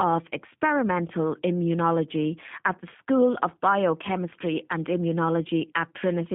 of experimental immunology at the School of Biochemistry and Immunology at Trinity